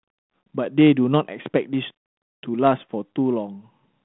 but they do not expect this to last for too long